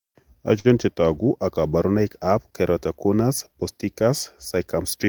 Achon chetogu ak kaborunoik ab Keratoconus posticus circumstripus?